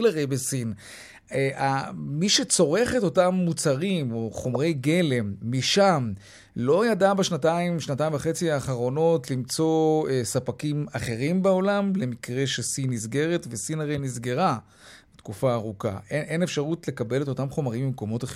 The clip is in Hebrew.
הרי בסין. אה, מי שצורך את אותם מוצרים או חומרי גלם משם, לא ידע בשנתיים, שנתיים וחצי האחרונות למצוא אה, ספקים אחרים בעולם, למקרה שסין נסגרת, וסין הרי נסגרה. תקופה ארוכה. אין, אין אפשרות לקבל את אותם חומרים ממקומות